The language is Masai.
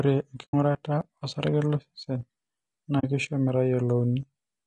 ore enking'urata o sarge losesen naa kisho metayiolouni.